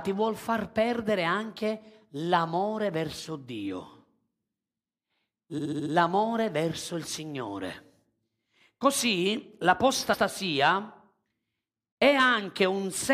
ti vuol far perdere anche l'amore verso Dio, l'amore verso il Signore. Così l'apostasia è anche un